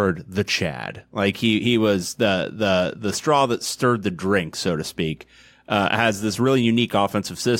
word, the Chad. Like he he was the the the straw that stirred the drink, so to speak. Uh, has this really unique offensive